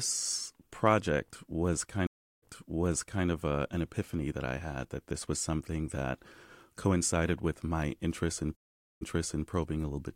this project was kind of a, an epiphany that I had that this was something that coincided with my interest in probing a little bit